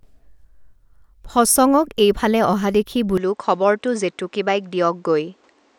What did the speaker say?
ফচঙক এইফালে অহা দেখি বোলো খবৰটো জেতুকীবাইক দিয়ক গৈ